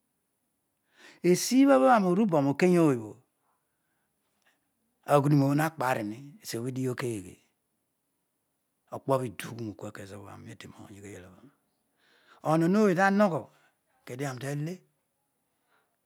esibha bho ani urubo mo keyooy obho aghudunobho ha kparini esiobho udigimi obho. keghe? Okpo bho idughoou kua kezobho ani uru oay ugheel obho onon ooy tanogho kedio ani tale